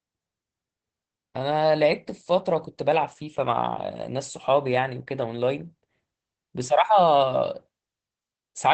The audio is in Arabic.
انا لعبت في فتره كنت بلعب فيفا مع ناس صحابي يعني وكده اونلاين بصراحه ساعات